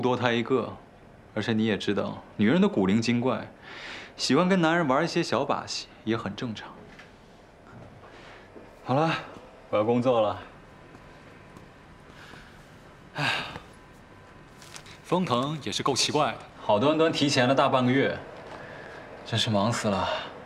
多她一个。而且你也知道，女人都古灵精怪，喜欢跟男人玩一些小把戏，也很正常。好了，我要工作了。哎，封腾也是够奇怪的，好端端提前了大半个月。真是忙死了。